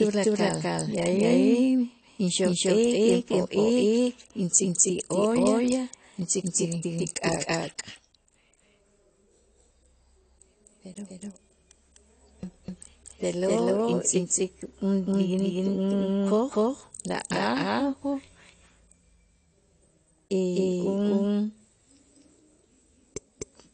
y tulakal y de alli inxot'ik, inp'o'ik, intz'ik ti olla, intz'ik ti- ti k'aak', pero te'lo' intz'ik un koj la ajo, y un